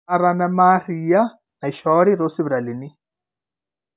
baata neme ariyia naishoori tesipitali